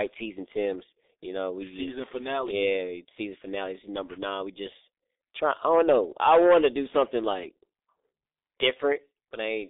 White Tees and Tims. You know, we season just, finale. Yeah, season finale. This is number nine. We just try. I don't know. I want to do something like different, but I ain't